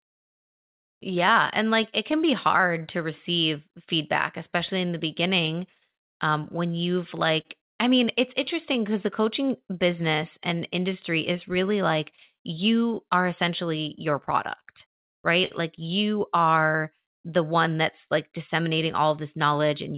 Yeah. And like it can be hard to receive feedback, especially in the beginning um, when you've like, I mean, it's interesting because the coaching business and industry is really like you are essentially your product, right? Like you are the one that's like disseminating all of this knowledge and